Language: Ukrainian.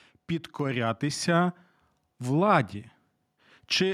підкорятися владі? Чи